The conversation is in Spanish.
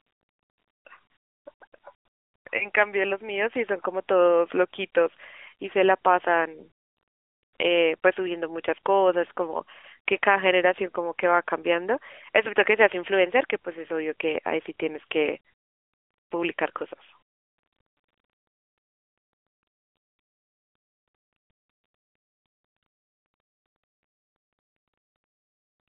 En cambio, los míos sí son como todos loquitos y se la pasan eh, pues subiendo muchas cosas, como que cada generación como que va cambiando, excepto que seas influencer, que pues es obvio que ahí sí tienes que publicar cosas.